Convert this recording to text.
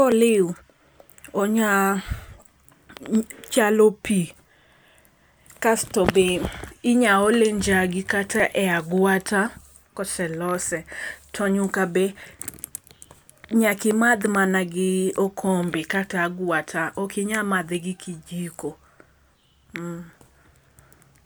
koliw onya chalo pii kasto be inya ole njagi kata e agwata koselose to nyuka be nyaki madh mana gi okombe kata agwata, ok inya madhe gi kijiko